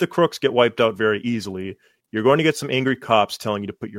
the crooks get wiped out very easily, you're going to get some angry cops telling you to put your